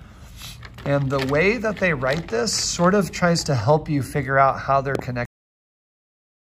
And the way that they write this sort of tries to help you figure out how they're connected